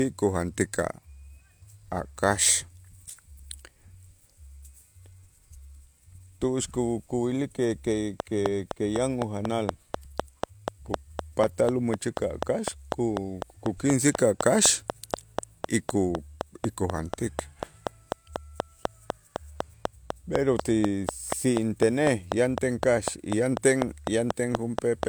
kujantik a' a' kax, tu'ux kuyilik que que que que yan ujanal ku patal umächik a' kax ku- kukinsik a' kax y ku- kujantik, pero si si intenej yanten kax, yanten yanten junpepek'